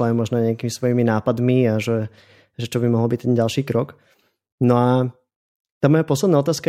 možno nejakými svojimi nápadmi a že, že čo by mohol byť ten ďalší krok. No a tá moja posledná otázka